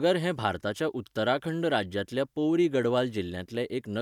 हें भारताच्या उत्तराखंड राज्यांतल्या पौरी गढवाल जिल्ल्यांतलें एक